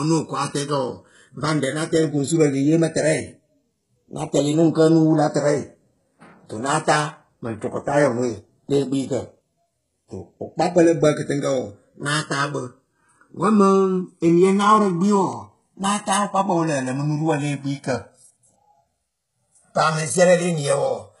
nóo ko atɛɛkǝ wɔɔ ŋ́ faŋ rɛ na tɛrɨ gosurǝ lɨŋ yemɨ tɨrɛ na tɛlɩ nɨŋ kǝǝnɨ wu la tɨrɛ kɨto náa taa mɨŋ cʊkʊtayǝ ŋwe le ekpikǝ kɨto wɨkpakpǝ lǝ gbǝ kɨtɨŋkǝ wɔɔ náa taa kpɨ. wǝ mɨŋ eniyǝ naawʊrǝ gbii wɔɔ, náa taa wɨkpakpǝ wɨ lǝǝ lǝmɨ nuruwǝ le ekpikǝ. Paa mɨŋ ziɛrǝ le eniyǝ wɔɔ